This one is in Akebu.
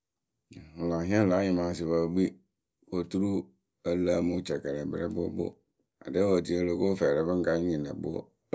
Wɨ laa hiŋ la anyɩmaasɩpǝ pɨ kpii kɨ oturu ǝ lǝǝmɨ wɨcɛkɛlɛkpǝ rɛ kpookpoo aɖɛ wǝ e tini o lo ko fɛɛrɛ a pɨŋ ka nyɩŋ lǝ̈ kpoo, o